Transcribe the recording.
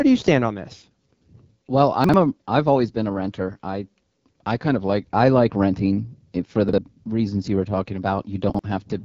do you stand on this? Well, I'm a I've always been a renter. I I kind of like I like renting eh, for the reasons you were talking about. You don't have to